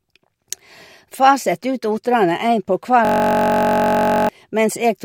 Far satte ut otrene, en på kvar mens jeg